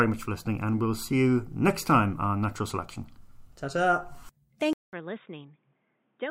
much for listening, and we'll see you next time on Natural Selection. Ta ta! Thanks for listening. Don't